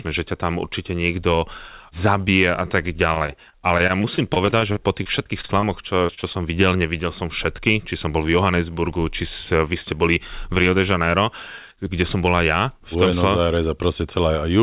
že ťa tam určite niekto zabije a tak ďalej. Ale ja musím povedať, že po tých všetkých slamoch, čo, čo som videl, nevidel som všetky, či som bol v Johannesburgu, či vy ste boli v Rio de Janeiro, kde som bola ja. V Buenos sa... Aires a proste celá